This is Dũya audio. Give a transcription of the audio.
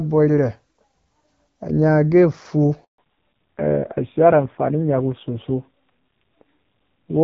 abɔ irhirhe anyanga ge fu ashiya nu amfani nu nyaku usoso,